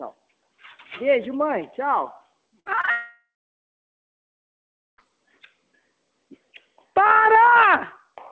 tchau. Beijo, mãe, tchau. Para, Para!